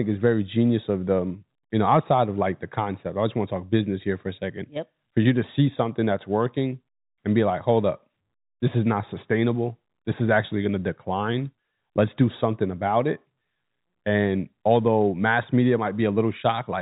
is very genius of them. You know, outside of like the concept, I just want to talk business here for a second. Yep. For you to see something that's working and be like, hold up, this is not sustainable. This is actually going to decline. Let's do something about it. And although mass media might be a little shocked, like,